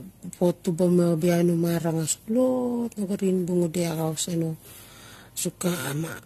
po tuba ma bia no marang asuk lof no xarin bung udiaxau so no suk